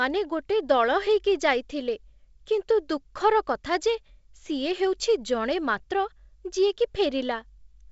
ଗୋଟେ ଦଳ ହେଇକି ଯାଇଥିଲେ, କିନ୍ତୁ ଦୁଃଖର କଥା ଯେ ସିଏ ହେଉଛି ଜଣେ ମାତ୍ର ଯିଏକି ଫେରିଲା ।